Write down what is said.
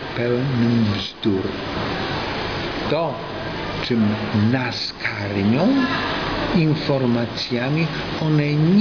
pełnym bzdur. To, czym nas karmią, informacjami, one